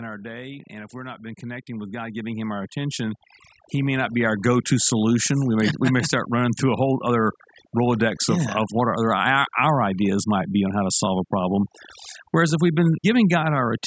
our day, and if we're not been connecting with God, giving Him our attention he may not be our go-to solution. We may we may start running through a whole other rolodex of, yeah. of what our, our, our ideas might be on how to solve a problem. Whereas if we've been giving God our